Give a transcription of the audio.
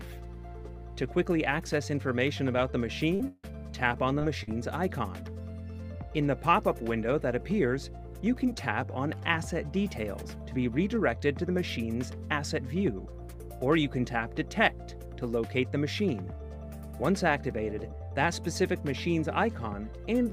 To quickly access information about the machine, tap on the machine's icon. In the pop-up window that appears, you can tap on Asset Details to be redirected to the machine's Asset View, or you can tap Detect to locate the machine. Once activated, that specific machine's icon and